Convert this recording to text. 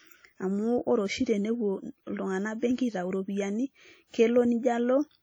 amuu ore oshi tenepua iltung'anak benki apuo aitayu iropiyani kelo nijo alo